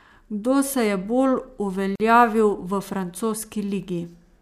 Kdo se je bolj uveljavil v francoski ligi?